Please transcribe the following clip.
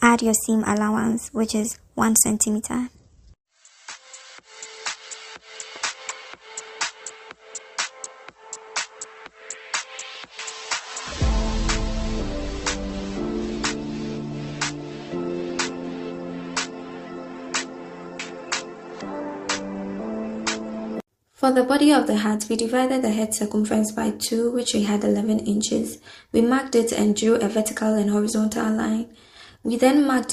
add your seam allowance which is 1 centimeter. For the body of the hat, we divided the head circumference by 2, which we had 11 inches. We marked it and drew a vertical and horizontal line. We then marked